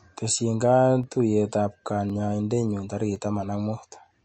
Tesyi katuiyetap kanyaidenyu tarik taman ak mut.